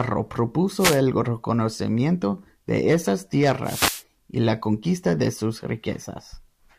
propuso el reconocimiento de esas tierras y la conquista de sus riquezas.